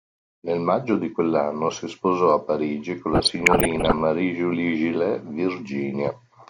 Nel maggio di quell'anno si sposò a Parigi con la signorina Marie-Julie Gillet Virginia.